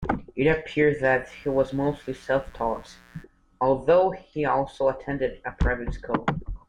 It appears that he was mostly self-taught, although he also attended a private school.